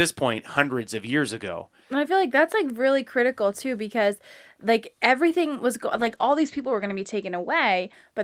this point hundreds of years ago. I feel like that's like really critical too because like everything was go- like all these people were going to be taken away but